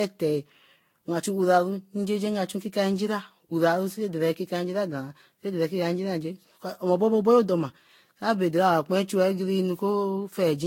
terete, nga chu eraru, nga chu nkika njira oraru eh nkipka njira doan eh nkika njira nje omomabo aboyo doma. Abe dere oka kpare chu a nu akoo feigin